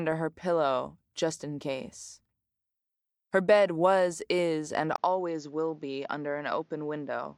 under her pillow, just in case. Her bed was, is, and always will be under an open window,